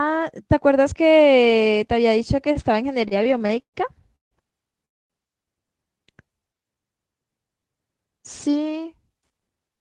¿te acuerdas que te había dicho que estaba en ingeniería biomédica? Sí.